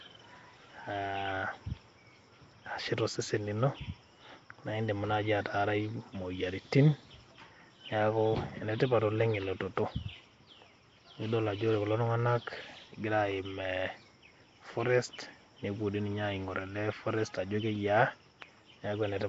aa ashet osesen lino naa indim naji ataarai imoyiaritin neeku ene tipat oleng elototo. Nidol ajo ore kulo tunganak egira aim e forest nepuo dii ninye aingor ele forest ajo keyiaa, niaku ene